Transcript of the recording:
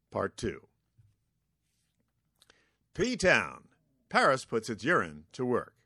Part 2. Pee Town, Paris puts its urine to work.